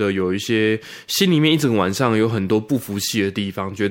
得有一些心里面一整晚上有很多不服气的地方，觉得